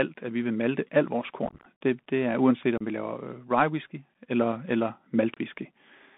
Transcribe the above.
valgt, at vi vil malte al vores korn. Det, det er uanset, om vi laver øh, rye whisky eller, eller malt whisky.